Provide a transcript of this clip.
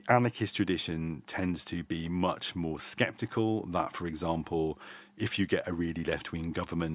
anarchist tradition tends to be much more skeptical that, for example, if you get a really left wing government